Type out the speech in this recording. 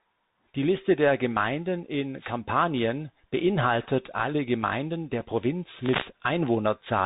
Die Liste der Gemeinden in Kampanien beinhaltet alle Gemeinden der Provinz mit Einwohnerzahlen.